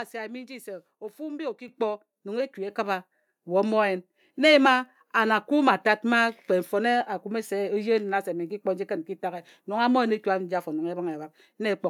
Obhasi a yimi nji se ofu mbi o ki kpo nong eku e kǝbha we o mo yen na e yima aneakue mma tat mma kpe mfone a kume nna se mme n ki kpo nji kǝn n ki toghe nong a mo yen eku aji afo nong e bhǝngha e bhak na e kpok